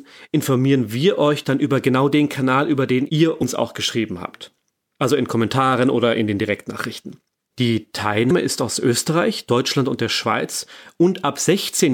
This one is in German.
informieren wir euch dann über genau den Kanal, über den ihr uns auch geschrieben habt. Also in Kommentaren oder in den Direktnachrichten. Die Teilnahme ist aus Österreich, Deutschland und der Schweiz und ab 16